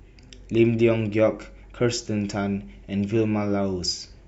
Lim Leong Geok Kirsten Tan and Vilma Laus